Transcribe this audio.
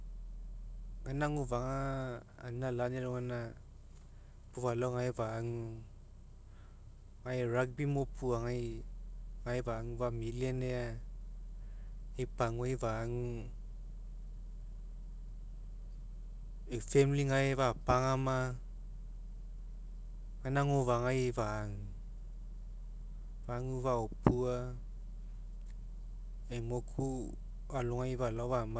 Gaina agofa'a aga aninalani alogaina gapuo falao gae fagu rugby mo opuagai gae fagu fanu llionaire ei paguai fagu amu family eniu fanuly gae fapagania gaina agofa'agai fagu. Fagu faopua ei gopu alogai falao